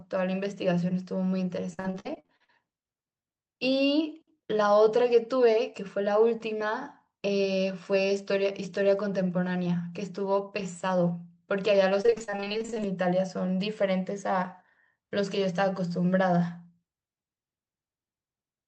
toda la investigación estuvo muy interesante. Y la otra que tuve, que fue la última, eh, fue historia, historia contemporánea, que estuvo pesado, porque allá los exámenes en Italia son diferentes a los que yo estaba acostumbrada.